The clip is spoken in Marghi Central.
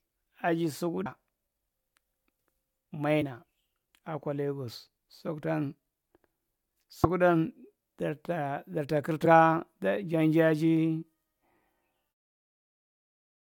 asii sukutɗda maina akwa legos soctan sukuɗ-dan darta darta kill tuka janjaaji